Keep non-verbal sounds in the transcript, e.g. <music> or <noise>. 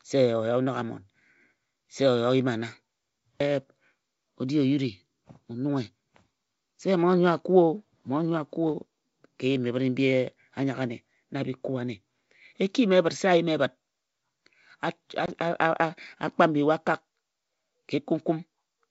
se oya o nogha mmon se oya o yima nn fep o di o yuri o yut o nunghe. Se mmon nnyo a kue o mmon nnyo a kue o ka eyim ebhǝre mbi anyagha ane na bi kua ane. E ki yim ebhit se a yima ebhit <hesitation> a kpan biyu a-kak ka ekumkum